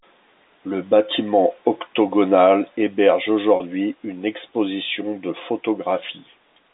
Le bâtiment octogonal héberge aujourd'hui une exposition de photographies.